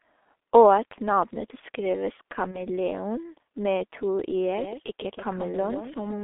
Og at navnet skrives kameleon - med to e-er - ikke "Kamelon", som